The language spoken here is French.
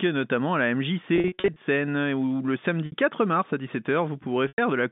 notamment à la MJC Quai où le samedi 4 mars à 17h, vous pourrez faire de la